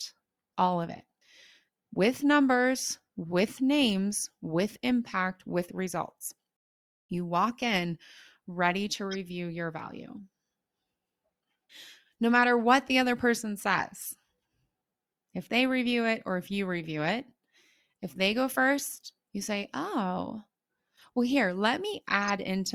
all of it, with numbers, with names, with impact, with results. You walk in ready to review your value. No matter what the other person says, if they review it or if you review it, if they go first, you say, Oh, well, here, let me add into